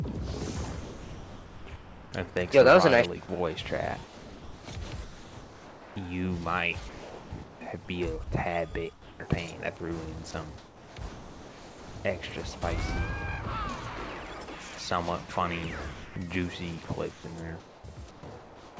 And thanks Yo, that was a nice voice chat. You might be a tad bit entertained. I threw in some extra spicy, somewhat funny, juicy clips in there.